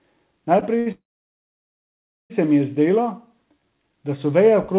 Najprej se mi je zdelo, da so veje v